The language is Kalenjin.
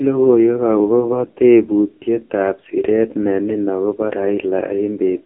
logoiwek agopo tebutiet ab sireet nenin agopo raila en